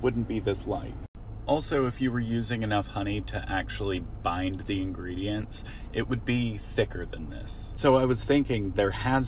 wouldn't be this light. Also, if you were using enough honey to actually bind the ingredients, it would be thicker than this. So I was thinking there has